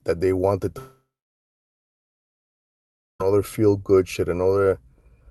that they wanted to all their feel good shit and all their